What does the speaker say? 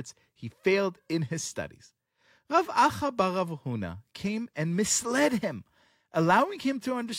he failed in his studies. Rav Acha bar Rav Huna came and misled him, allowing him to